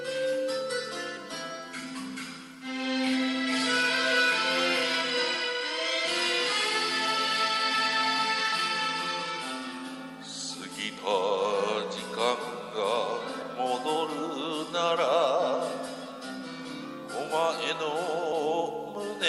の胸